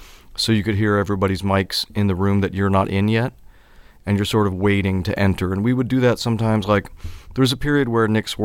so you could hear everybody's mics in the room that you're not in yet, and you're sort of waiting to enter. And we would do that sometimes. Like there was a period where Nick